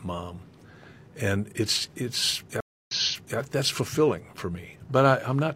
mom, and it's it's that's fulfilling for me. But I, am not